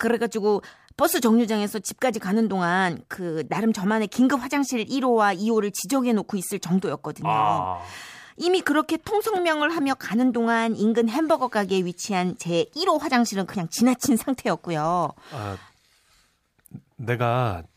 그래가지고 버스 정류장에서 집까지 가는 동안 그 나름 저만의 긴급 화장실 1호와 2호를 지정해 놓고 있을 정도였거든요. 아. 이미 그렇게 통성명을 하며 가는 동안 인근 햄버거 가게에 위치한 제 1호 화장실은 그냥 지나친 상태였고요. 아, 내가